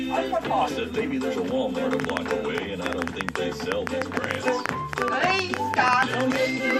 said, maybe there's a Walmart a block away, and I don't think they sell these brands. Please stop. Don't the